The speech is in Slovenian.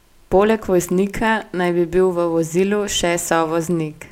Poleg voznika naj bi bil v vozilu še sovoznik.